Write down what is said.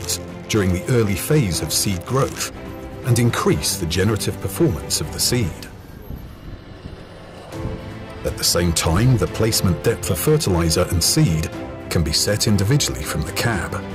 during the early phase of seed growth and increase the generative performance of the seed. At the same time, the placement depth of fertilizer and seed can be set individually from the cab.